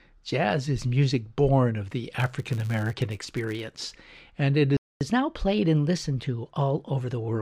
Jazz is music born of the African American experience, and it is now played and listened to all over the